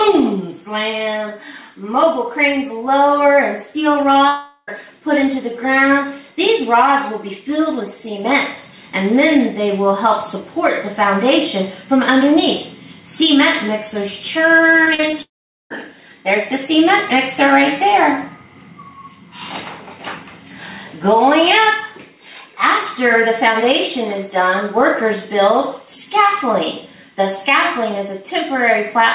kaboom, slam, mobile cranes lower and steel rods are put into the ground. These rods will be filled with cement and then they will help support the foundation from underneath. Cement mixers churn and There's the cement mixer right there. Going up. After the foundation is done, workers build scaffolding. The scaffolding is a temporary